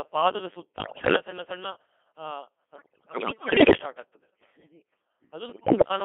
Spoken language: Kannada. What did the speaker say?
ಪಾದದ ಸುತ್ತ ಸಣ್ಣ ಸಣ್ಣ ಸಣ್ಣ ರಕ್ತನಾಳಗಳು ಕಾಣಲಿಕ್ಕೆ ಸ್ಟಾರ್ಟ್ ಆಗ್ತದೆ ಸರಿ ಅದು ನಿಧಾನವಾಗಿ